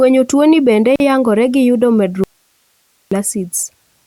Fuenyo tuo ni bende yangore gi yudo medruoke acids